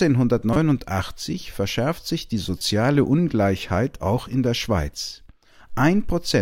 1989 verschärft sich die soziale Ungleichheit auch in der Schweiz. Ein Prozent